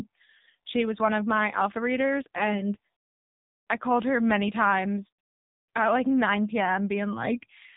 she was one of my alpha readers and I called her many times at like 9 p.m., being like,